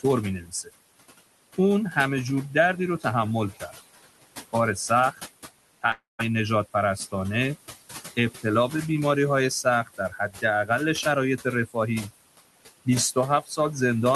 می نویسه. اون همه جور دردی رو تحمل کرد. کار سخت، تنهای های نجات پرستانه، ابتلا به بیماری های سخت در حد اقل شرایط رفاهی، 27 سال زندان